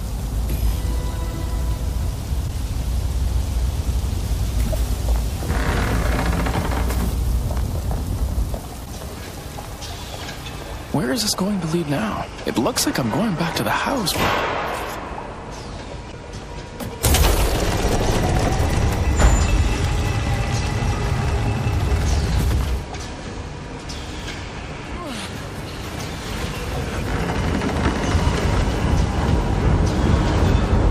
where is this going to lead now? It looks like I'm going back to the house, but...